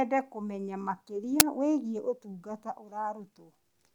kũmenya makĩria wĩgiĩ ũtungata ũrarutwo.